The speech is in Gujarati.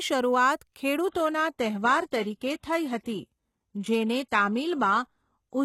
શરૂઆત ખેડૂતોના તહેવાર તરીકે થઈ હતી, જેને તામિલમાં